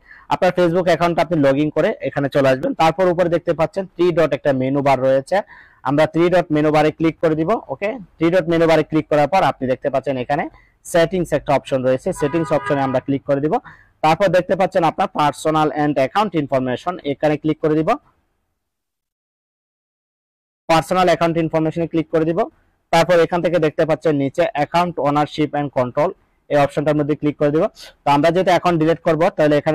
আপনার ফেসবুক অ্যাকাউন্টটা আপনি লগ করে এখানে চলে আসবেন তারপর উপরে দেখতে পাচ্ছেন থ্রি ডট একটা মেনু বার রয়েছে আমরা থ্রি ডট মেনু বারে ক্লিক করে দিব ওকে থ্রি ডট মেনু বারে ক্লিক করার পর আপনি দেখতে পাচ্ছেন এখানে সেটিংস একটা অপশন রয়েছে সেটিংস অপশনে আমরা ক্লিক করে দিব তারপর দেখতে পাচ্ছেন আপনার পার্সোনাল অ্যান্ড অ্যাকাউন্ট ইনফরমেশন এখানে ক্লিক করে দিব পার্সোনাল অ্যাকাউন্ট ইনফরমেশনে ক্লিক করে দিব তারপর এখান থেকে দেখতে পাচ্ছেন নিচে অ্যাকাউন্ট ওনারশিপ অ্যান্ড কন্ট্রোল এই অপশনটার মধ্যে ক্লিক করে দিব তো আমরা যেহেতু অ্যাকাউন্ট ডিলেট করব তাহলে এখানে